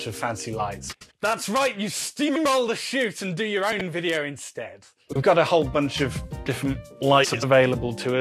of fancy lights? That's right, you steamroll the shoot and do your own video instead. We've got a whole bunch of different lights available to